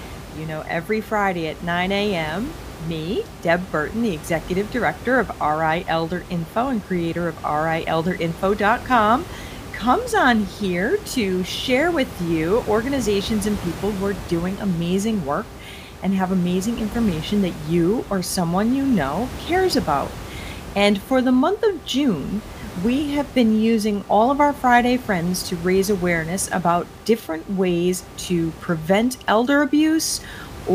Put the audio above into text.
You know, every Friday at 9 a.m., me, Deb Burton, the executive director of RI Elder Info and creator of rielderinfo.com, comes on here to share with you organizations and people who are doing amazing work and have amazing information that you or someone you know cares about. And for the month of June, we have been using all of our Friday friends to raise awareness about different ways to prevent elder abuse